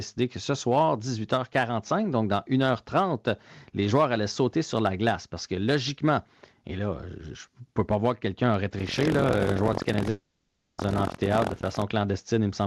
décidé que ce soir, 18h45, donc dans 1h30, les joueurs allaient sauter sur la glace parce que logiquement, et là, je peux pas voir que quelqu'un aurait triché. Là. Un joueur du Canadien dans un amphithéâtre de façon clandestine, il me semble